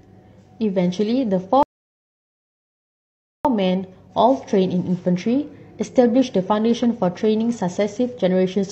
eventually the four men all trained in infantry established the foundation for training successive generations